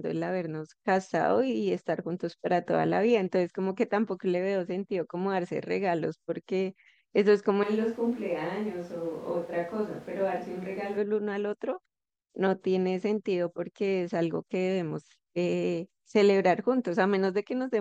el habernos casado y estar juntos para toda la vida. Entonces, como que tampoco le veo sentido como darse regalos, porque eso es como en los cumpleaños o, o otra cosa, pero darse un regalo el uno al otro no tiene sentido porque es algo que debemos eh, celebrar juntos, a menos de que nos